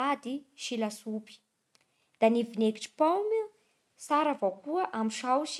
salady sy lasopy. Da ny vinaigitra paoma tsara avao koa amin'ny saosy